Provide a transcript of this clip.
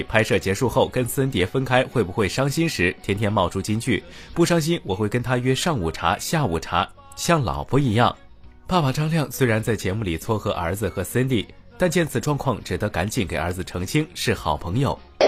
拍摄结束后跟森碟分开会不会伤心时，天天冒出金句：“不伤心，我会跟他约上午茶、下午茶。”像老婆一样，爸爸张亮虽然在节目里撮合儿子和 Cindy，但见此状况，只得赶紧给儿子澄清是好朋友。